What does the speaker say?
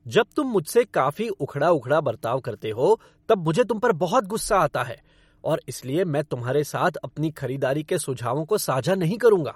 जब तुम मुझसे काफ़ी उखड़ा उखड़ा बर्ताव करते हो तब मुझे तुम पर बहुत गुस्सा आता है और इसीलिए मैं तुम्हारे साथ अपनी खरीदारी के सुझावों को साझा नहीं करूँगा।